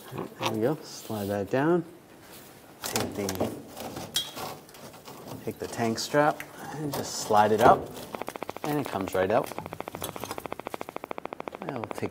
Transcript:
You go. Slide that down. take the take the tank strap and just slide it up and it comes right out. I will take